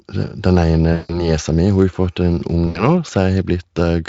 de Den ene niesa mi, hu har fått en unge nå, så jeg har blitt